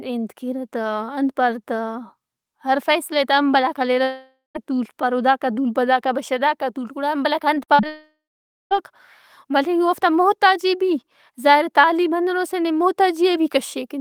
انت- کیرہ تہ انت پارہ تہ ہر فیصلہ ئے تہ امبلاک ہلیرہ۔ تُول۔ پارو داکا تولپہ۔ داکا بشہ۔ داکا تُول۔ گُڑا امبلاک انت پاریر تپک۔ مریک اوفتا محتاج اے بھی۔ ظاہر تعلیم ہندن اے نے محتاجی آ بھی کشک۔